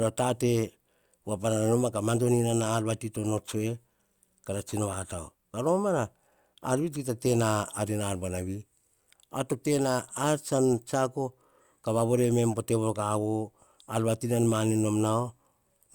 nor a ta te wa pa noma ka mandono ar vati nor tsue. Ka ra tsi no vatau. Pa romana, ar vi to kita ar buar na vi, ar to te na ar tsan tsiako ka va vore me te po kauvo, ar va ti nan manin nom nau